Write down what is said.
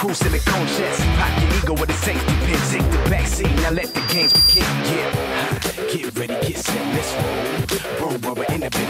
cool silicone jet, Pop your ego with a safety pin. Take the backseat, now let the games begin. Yeah, get ready, get set, let's roll. Roll rubber in a bit